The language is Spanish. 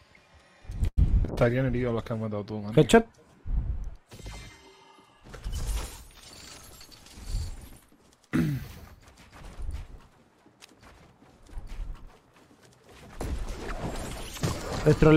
Estarían heridos los que han matado tú, man. ¿Qué